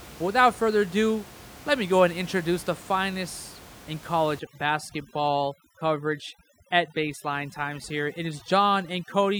But without further ado, let me go and introduce the finest in college basketball coverage at baseline times here. It is John and Cody,